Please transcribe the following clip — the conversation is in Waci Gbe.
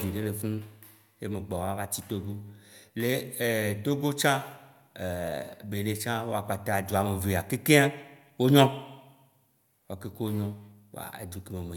vi ɖe le funu ye megbɔva va tsi Togo. Le Togo tsã, benin tsã woa kpata dzua mevea kekeŋa wo nyo, woa kekeŋ wonyo. Kpoa edzu ke wo me